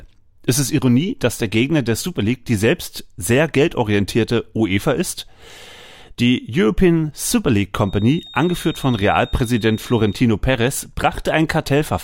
Ist Es Ironie, dass der Gegner der Super League die selbst sehr geldorientierte UEFA ist? Die European Super League Company, angeführt von Realpräsident Florentino Perez, brachte ein Kartellverfahren